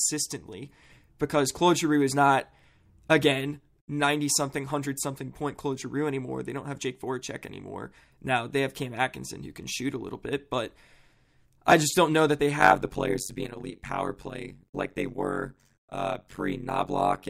consistently? Because Claude Giroux is not, again, 90 something, 100 something point Claude Giroux anymore. They don't have Jake Voracek anymore. Now they have Cam Atkinson who can shoot a little bit, but I just don't know that they have the players to be an elite power play like they were uh, pre Knoblauch